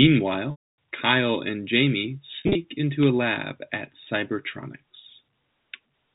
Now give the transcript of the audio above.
Meanwhile, Kyle and Jamie sneak into a lab at Cybertronix.